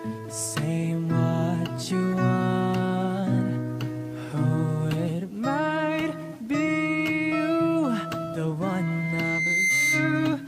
Say what you want Oh, it might be you The one I'm